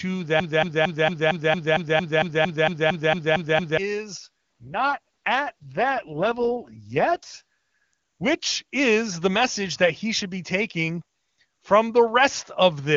to that is not at that level yet, which is the message that he should be taking from the rest of